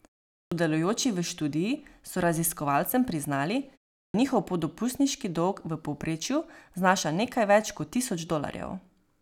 Sodelujoči v študiji so raziskovalcem priznali, njihov podopustniški dolg v povprečju znaša nekaj več kot tisoč dolarjev.